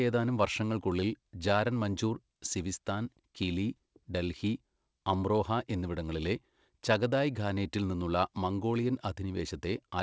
ഏതാനും വർഷങ്ങൾക്കുള്ളിൽ, ജാരൻ മഞ്ചൂർ, സിവിസ്ഥാൻ, കിലി, ഡൽഹി, അമ്രോഹ എന്നിവിടങ്ങളിലെ ചഗതായ് ഖാനേറ്റിൽ നിന്നുള്ള മംഗോളിയൻ അധിനിവേശത്തെ